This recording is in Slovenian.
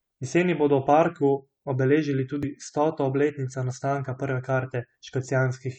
Jeseni bodo v parku obeležili tudi stoto obletnico nastanka prve karte Škocjanskih